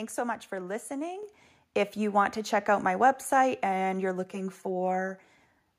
Thanks so much for listening. If you want to check out my website and you're looking for